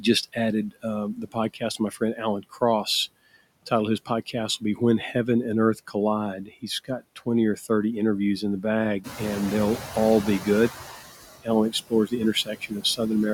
just added uh, the podcast of my friend Alan Cross. The title of his podcast will be When Heaven and Earth Collide. He's got 20 or 30 interviews in the bag, and they'll all be good. Alan explores the intersection of Southern